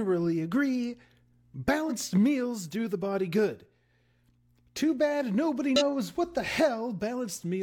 generally agree balanced meals do the body good. Too bad nobody knows what the hell balanced meal